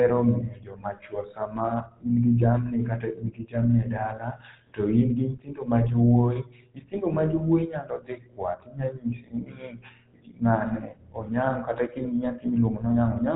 miyo jomachuo, sama in gi jamni kata in gi jamni edala to in gi nyithindo majowuoyi, nyithindo ma jowuoyi nyalo dhi kwath, inyalo nyisogi ni ng'ane, Onyango kata kain gi nyathi miluongo ni Onyango ,Onyango